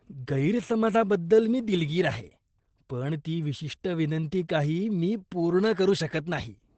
गैरसमजाबद्दल मी दिलगीर आहे, पण ती विशिष्ट विनंती काही मी पूर्ण करू शकत नाही.